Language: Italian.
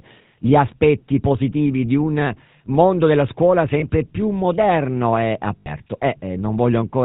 gli aspetti positivi di un mondo della scuola sempre più moderno e aperto. E eh, eh, non voglio ancora